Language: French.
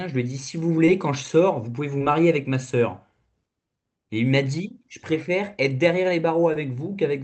je lui ai dit, si vous voulez, quand je sors, vous pouvez vous marier avec ma sœur. Et il m'a dit, je préfère être derrière les barreaux avec vous qu'avec